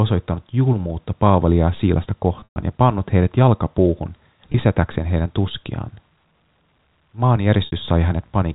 osoittanut julmuutta Paavalia ja Siilasta kohtaan ja pannut heidät jalkapuuhun lisätäkseen heidän tuskiaan. järjestys sai hänet panikin